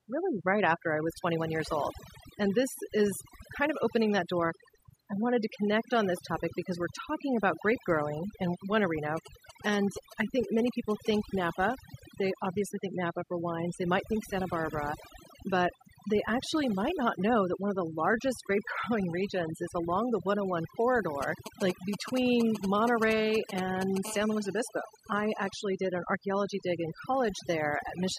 really right after I was 21 years old. And this is kind of opening that door. I wanted to connect on this topic because we're talking about grape growing in one arena. And I think many people think Napa. They obviously think Napa for wines. They might think Santa Barbara, but they actually might not know that one of the largest grape growing regions is along the 101 corridor, like between Monterey and San Luis Obispo. I actually did an archaeology dig in college there at Mission